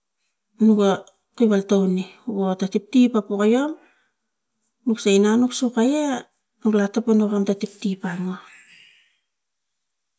nuga tiwal tone wo ta tiptip a poka iang nuk sai inang nuk sukai ia, nu la tapu ani ta tiptip anong.